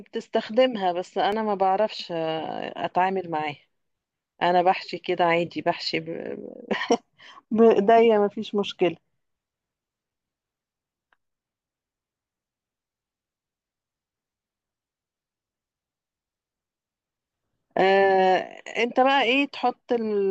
بتستخدمها بس انا ما بعرفش آه، اتعامل معاها انا بحشي كده عادي بحشي بايديا مفيش مشكلة آه، انت بقى ايه تحط ال-